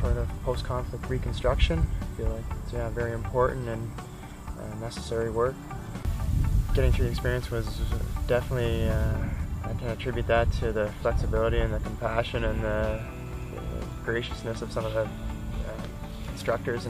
part of post-conflict reconstruction. I feel like it's yeah, very important and uh, necessary work. Getting through the experience was definitely, uh, I can attribute that to the flexibility and the compassion and the, the uh, graciousness of some of the uh, instructors